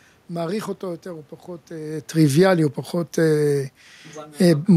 מעריך אותו יותר, הוא פחות אה, טריוויאלי, הוא פחות אה, מובן, אה,